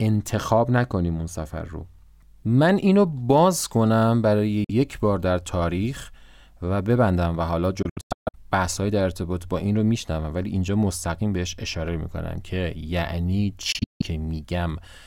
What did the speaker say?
انتخاب نکنیم اون سفر رو من اینو باز کنم برای یک بار در تاریخ و ببندم و حالا جلوتر بحثهایی در ارتباط با این رو میشنوم ولی اینجا مستقیم بهش اشاره میکنم که یعنی چی که میگم